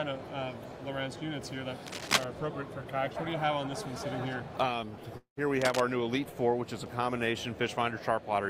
of uh, units here that are appropriate for kayaks. What do you have on this one sitting here? Um, here we have our new Elite 4, which is a combination fish finder chart plotter